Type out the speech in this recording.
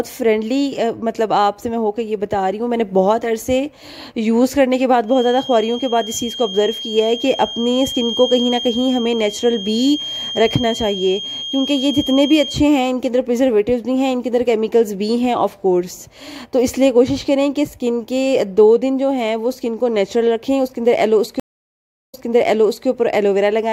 friendly मतलब आपसे मैं होकर ये बता रही हूँ मैंने बहुत अरसे यूज़ करने के बाद बहुत ज़्यादा ख्वारियों के बाद इस चीज़ को ऑब्ज़र्व किया है कि अपनी स्किन को कहीं ना कहीं हमें नेचुरल भी रखना चाहिए क्योंकि ये जितने भी अच्छे हैं इनके अंदर प्रिजर्वेटिव भी हैं इनके अंदर केमिकल्स भी हैं ऑफ कोर्स तो इसलिए कोशिश करें कि स्किन के दो दिन जो हैं वो स्किन को नेचुरल रखें उसके अंदर एलो उसके ऊपर एलोवेरा